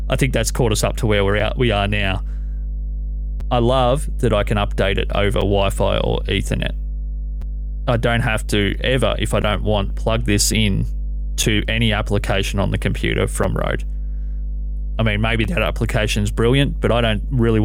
I think that's caught us up to where we're out we are now. I love that I can update it over Wi-Fi or Ethernet. I don't have to ever, if I don't want, plug this in to any application on the computer from Rode. I mean, maybe that application is brilliant, but I don't really